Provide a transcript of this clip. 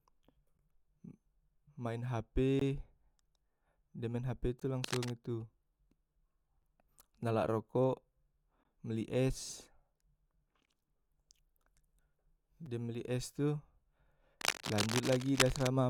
main hp dem main hp tu langsung itu nalak rokok, beli es dem beli es tu lanjot lagi di asrama